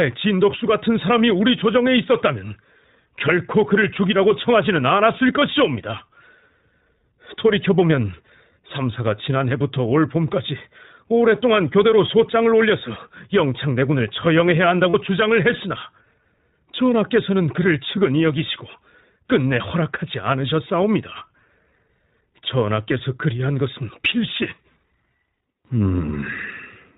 진덕수 같은 사람이 우리 조정에 있었다면 결코 그를 죽이라고 청하지는 않았을 것이옵니다. 돌이켜보면 삼사가 지난해부터 올 봄까지 오랫동안 교대로 소장을 올려서 영창내군을 처형해야 한다고 주장을 했으나 전하께서는 그를 측은히 여기시고 끝내 허락하지 않으셨사옵니다. 전하께서 그리한 것은 필시. 음,